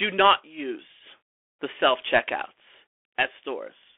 do not use the self checkouts at stores